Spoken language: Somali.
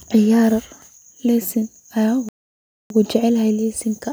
ciyaar liiska aan ugu jeclahay liiska